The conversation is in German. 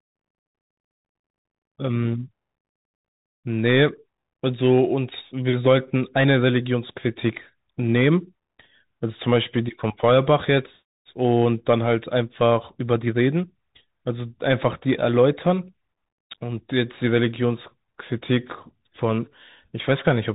Ähm, nee, also und wir sollten eine Religionskritik nehmen. Also zum Beispiel die vom Feuerbach jetzt und dann halt einfach über die reden. Also einfach die erläutern und jetzt die Religionskritik von, ich weiß gar nicht, ob